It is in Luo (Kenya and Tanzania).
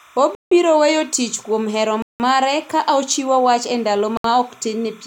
obiro weyo tich kuom hero mare ka ochiwo wach e ndalo ma ok tin ne